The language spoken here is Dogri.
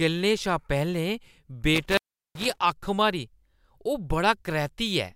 निकलने शा पैह्‌लें वेटर अक्ख मारी । ओह् बड़ा करैह्‌ती ऐ।